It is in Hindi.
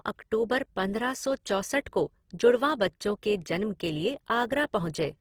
अक्टूबर पंद्रह सौ चौसठ को जुड़वाँ बच्चों के जन्म के लिए आगरा पहुँचे।